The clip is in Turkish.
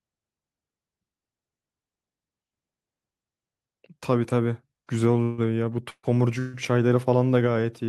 Tabii tabii. Güzel oluyor ya. Bu tomurcuk çayları falan da gayet